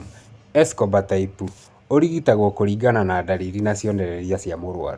Escobar type ũrigitagwo kũringana na ndariri na cionereria cia mũrwaru